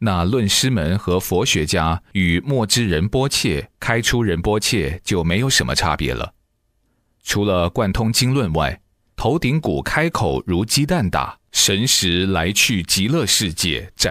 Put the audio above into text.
那论师门和佛学家与莫之仁波切开出仁波切就没有什么差别了。除了贯通经论外，头顶骨开口如鸡蛋大，神识来去极乐世界，展